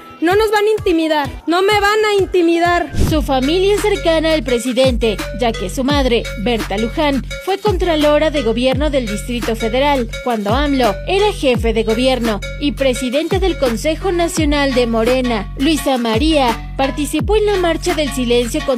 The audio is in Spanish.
no nos van a intimidar, no me van a intimidar. Su familia es cercana al presidente, ya que su madre, Berta Luján, fue contralora de gobierno del Distrito Federal cuando AMLO era jefe de gobierno y presidente del Consejo Nacional de Morena. Luisa María participó en la Marcha del Silencio